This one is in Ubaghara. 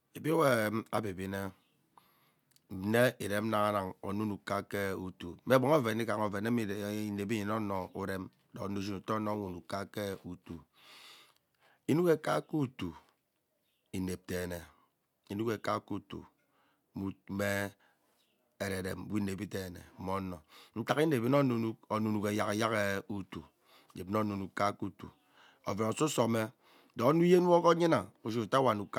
Ibib we abibine nwe ivem naha nag ono unuk kaeke utuu mmenghe oven inevi mme ono unen rono ushim mme onowe unuk kaeke utum, inukee kaeke utuu inep teene inukhe kaeke utuu ume meererem we inevi deene moo ono ntak inevi nne ono unuk ono unuk eyak eyak eee utuu inep nne ono unuk kaeke utuu oven usoso mme rono uyenwo gee onyinaha ushin utaa awo anuk